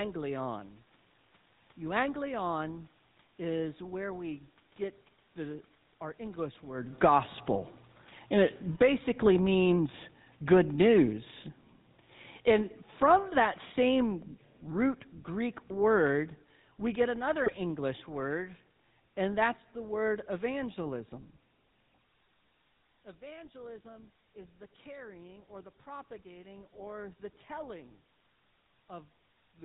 euangelion. Euangelion is where we get the, our English word gospel, and it basically means good news and from that same root Greek word, we get another English word, and that's the word evangelism. Evangelism is the carrying or the propagating or the telling of the